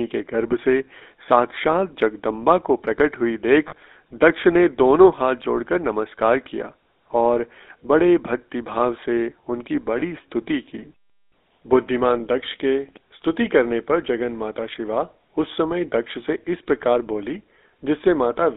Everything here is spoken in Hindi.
के गर्भ से साक्षात जगदम्बा को प्रकट हुई देख दक्ष ने दोनों हाथ जोड़कर नमस्कार किया और बड़े भक्ति भाव से उनकी बड़ी स्तुति की बुद्धिमान दक्ष के स्तुति करने पर जगन माता शिवा उस समय दक्ष से इस प्रकार बोली जिससे माता